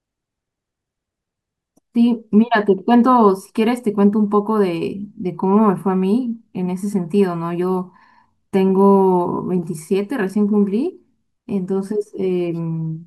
Sí, mira, te cuento, si quieres, te cuento un poco de, de cómo me fue a mí en ese sentido, ¿no? Yo tengo 27 recién cumplí. Entonces, em,